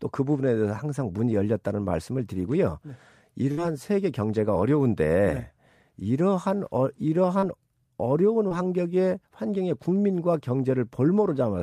또 그 부분에 대해서 항상 문이 열렸다는 말씀을 드리고요. 네. 이러한 세계 경제가 어려운데 네. 이러한 어, 이러한 어려운 환경에 환경에 국민과 경제를 볼모로